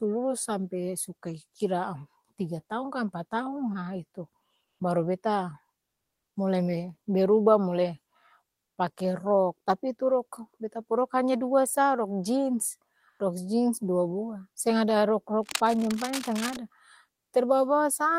lulus sampe su kae kira tiga taong ka ampa taong ha itu, baru beta, mulai me berubah mulai pake rok, tapi itu rok beta pung rok hanya dua sa rok jins, rok jins dua bua, seng ada rok-rok panjang-panjang seng ada, terbawa-bawa saampe